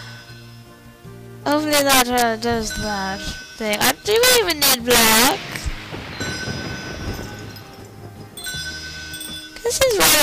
Hopefully that uh, does that thing. I do even need black. This is